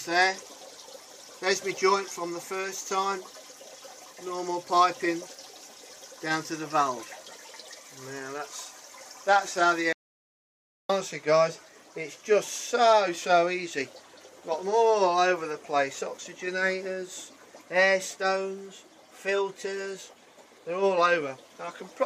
there. There's my joint from the first time. Normal piping down to the valve. Now that's that's how the air honestly guys, it's just so so easy. Got them all over the place. Oxygenators, air stones, filters, they're all over. I can probably